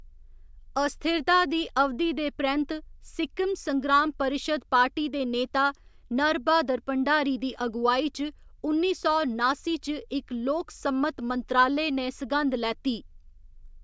अस्थिरता दी अवधि दे परैंत्त, सिक्किम संग्राम परिशद् पार्टी दे नेता, नर ब्हादर भंडारी दी अगुवाई च उन्नी सौ नासी च इक लोकसम्मत मंत्रालय ने सघंद लैती।